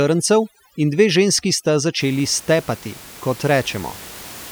črncev in dve ženski sta začeli stepati, kot rečemo.